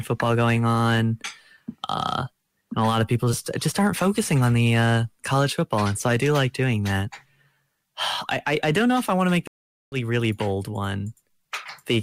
football going on. Uh, and a lot of people just just aren't focusing on the uh, college football, and so I do like doing that. I, I, I don't know if I want to make the really bold one